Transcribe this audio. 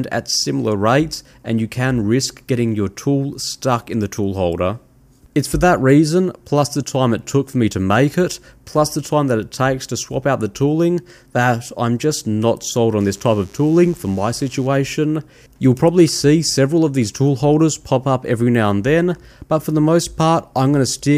at similar rates and you can risk getting your tool stuck in the tool holder. It's for that reason, plus the time it took for me to make it, plus the time that it takes to swap out the tooling, that I'm just not sold on this type of tooling for my situation. You'll probably see several of these tool holders pop up every now and then, but for the most part, I'm going to stick